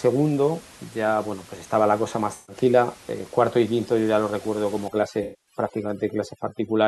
segundo, ya bueno, pues estaba la cosa más tranquila. Eh, cuarto y quinto yo ya lo recuerdo como clases, prácticamente clases particulares,